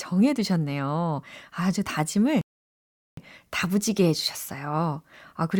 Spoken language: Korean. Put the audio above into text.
정해두셨네요. 아주 다짐을 다부지게 해주셨어요. 아, 그리고